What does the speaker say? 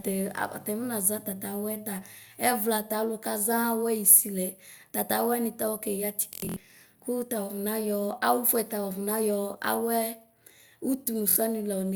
atanɩ afɔ naza tatawɛ ta ɛvlata alʋ Kaza awɛ yisi lɛ tata awɛ nita okeya atike kʋ wʋta ʋnayɔ awʋfʋɛ ʋnayɔ awɛ ʋtʋnʋ sʋɛ nela